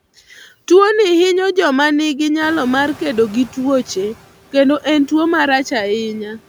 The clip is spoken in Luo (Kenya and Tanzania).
Tuwono hinyo joma nigi nyalo mar kedo gi tuoche, kendo en tuwo marach ahinya.